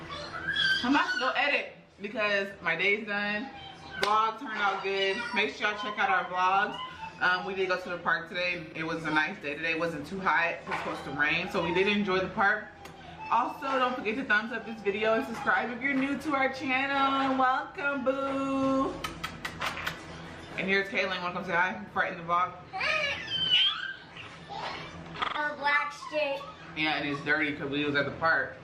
I'm about to go edit because my day's done. Vlog turned out good. Make sure y'all check out our vlogs. Um, we did go to the park today. It was a nice day today. It wasn't too hot. It was supposed to rain. So we did enjoy the park. Also, don't forget to thumbs up this video and subscribe if you're new to our channel. Welcome, boo. And here's Kaylin. Wanna come say hi? Frighten the vlog. Our black shirt. Yeah, and it's dirty because we was at the park.